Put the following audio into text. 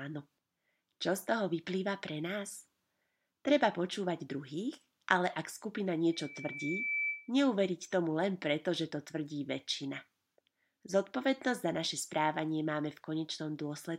áno. Čo z toho vyplýva pre nás? Treba počúvať druhých, ale ak skupina niečo tvrdí, neuveriť tomu len preto, že to tvrdí väčšina. Zodpovednosť za naše správanie máme v konečnom dôsledku